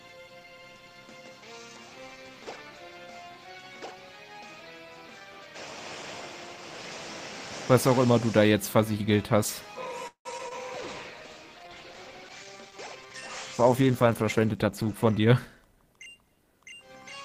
Was auch immer du da jetzt versiegelt hast. War auf jeden Fall ein verschwendeter Zug von dir.